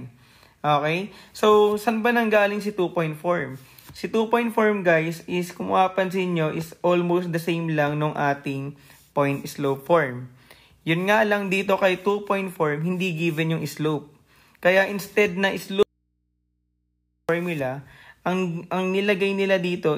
Okay? So, saan ba nang galing si 2 point form? Si 2 point form, guys, is kung mapapansin nyo, is almost the same lang nung ating point slope form. Yun nga lang dito kay 2 point form, hindi given yung slope. Kaya instead na slope formula, ang, ang nilagay nila dito